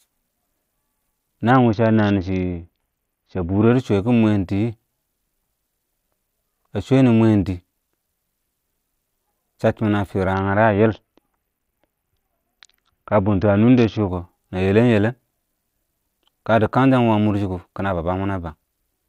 nəən wɪɪ shə nənɪ shɪ, sa bʊrɛkɪ shwɛkɪn mwɛn dɪɪ, sə shwɛnɪ mwɛ dɪ, səcchɪn bə fɪrrəng ə ɪngyərɛ ə yɪɪl, kə bʊngtɛ ə nʊngdɛ shʊ kɔ nə yɛlɛm-yɛlɛm, kədɛ kəngsə ɪmgwə mʊrshɪ kɔ kɪnə bə bəng mɪnɛ bəng,